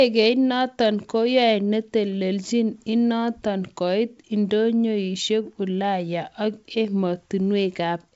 Idegeit noton koyoe netelelchin inoton koit idonyoishek Ulaya ak emotunwek kap